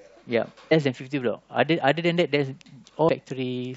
ya less than fifty block other other than that all factories